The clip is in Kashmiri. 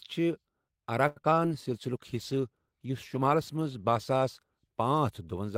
چِھ اراکان سِلسِلٗك حِصہٕ، یُس شُمالَس مَنٛز باہ ساس پانژھ دُۄنزاہَ